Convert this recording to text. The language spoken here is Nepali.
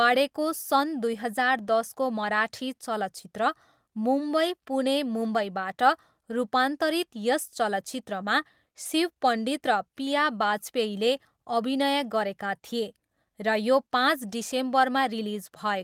सन् दुई हजार दसको मराठी चलचित्र मुम्बई पुणे मुम्बईबाट रूपान्तरित यस चलचित्रमा शिव पण्डित र पिया बाजपेयीले अभिनय गरेका थिए र यो पाँच डिसेम्बरमा रिलिज भएको